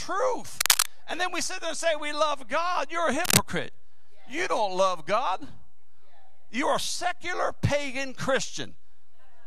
truth. And then we sit there and say, We love God. You're a hypocrite. You don't love God. You are a secular pagan Christian.